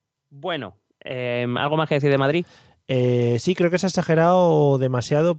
Bueno, em, ¿algo más que decir de Madrid? Eh, sí, creo que se ha exagerado demasiado